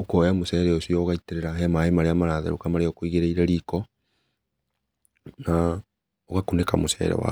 ũkoya mũcere ũcĩo ũgaĩtĩrĩra he maĩ marĩtherũka marĩa ũkũĩgĩire riko na ũgakũnĩka mũcere